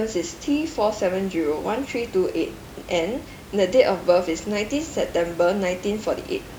is T four seven zero one three two eight N and date of birth is nineteen September nineteen forty eight